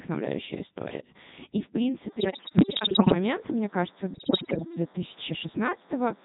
вдохновляющая история. И, в принципе, с определенного момента, мне кажется, года с 2016